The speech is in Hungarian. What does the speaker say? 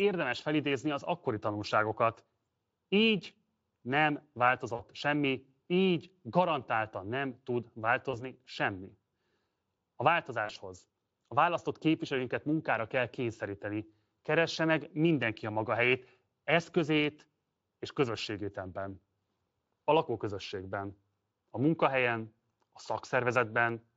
érdemes felidézni az akkori tanulságokat. Így nem változott semmi, így garantáltan nem tud változni semmi. A változáshoz a választott képviselőinket munkára kell kényszeríteni. Keresse meg mindenki a maga helyét, eszközét, és közösségétemben, a lakóközösségben, a munkahelyen, a szakszervezetben,